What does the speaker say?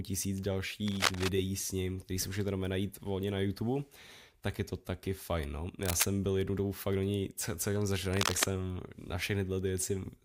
tisíc dalších videí s ním, který si můžete doma najít volně na YouTube, tak je to taky fajn. No. Já jsem byl jednu dobu fakt do něj celkem zažraný, tak jsem na všechny tyhle věci